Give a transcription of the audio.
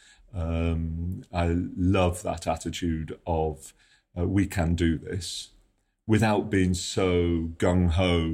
Um, I love that attitude of uh, we can do this without being so gung ho